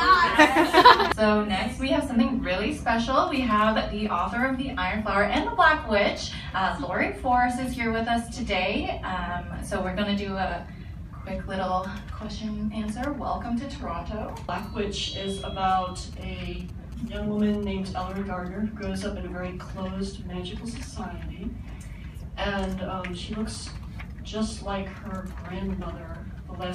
not. So next we have something really special. We have the author of The Iron Flower and the Black Witch, uh, Laurie Forest is here with us today. Um, so we're gonna do a quick little question answer. Welcome to Toronto. Black Witch is about a young woman named Elloren Gardner who grows up in a very closed magical society and um, she looks just like her grandmother, the